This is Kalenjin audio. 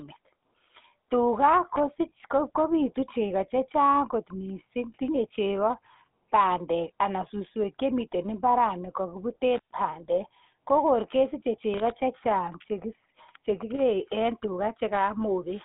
Tuga kopotu cheko che chang' kot missing'. Tinye cheko pandek anan suswechu miten imbarani kakiputen pandek. Ko kor kesiche cheko chang' che kikee eng' tuga che maam mopek.